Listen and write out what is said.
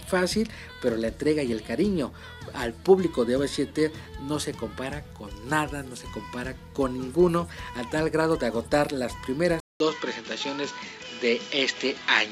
fácil, pero la entrega y el cariño al público de OV7 no se compara con nada, no se compara con ninguno, a tal grado de agotar las primeras dos presentaciones de este año.